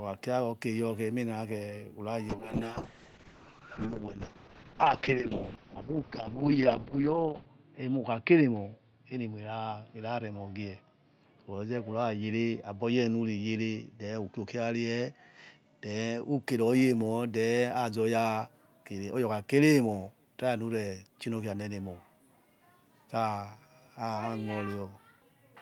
okhakira okieyo khi uragowena uyowena kheriemor uga bughe yor wo yokhakeremor eniemora renogie roze whora yere abor yenureyere ukio kire ukeroyemor than ar zoya ker oyakhkerie emoh try nurechi nokia nene mor ha